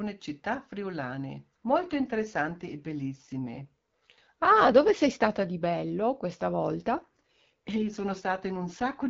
città friulane, molto interessanti e bellissime. Ah, dove sei stata di bello questa volta? E sono stata in un sacco